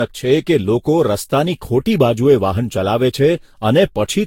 છે કે લોકો રસ્તાની ખોટી બાજુએ વાહન ચલાવે છે અને પછી